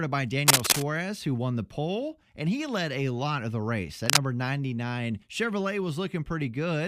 by Daniel Suarez, who won the pole, and he led a lot of the race. That number 99 Chevrolet was looking pretty good.